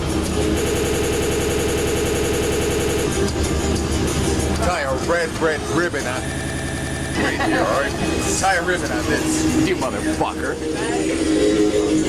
tie a red, red ribbon on here, all right? Tie a ribbon on this, you motherfucker.